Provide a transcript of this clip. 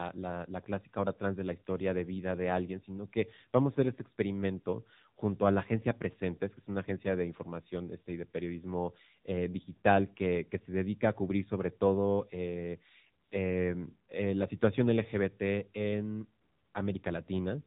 clásica hora trans de la historia de vida de alguien, sino que vamos a hacer este experimento junto a la agencia Presentes, que es una agencia de información este, y de periodismo eh, digital que, que, se dedica a cubrir sobre todo eh, em, eh, la situación LGBT en América Latina